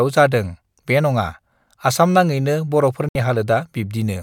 बे नङा आसामनाङैनो बरफोरनि हालोदा बिब्दिनो